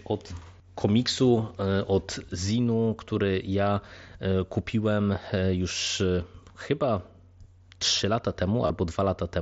od komiksu, od zinu, który ja kupiłem już chyba 3 lata temu albo 2 lata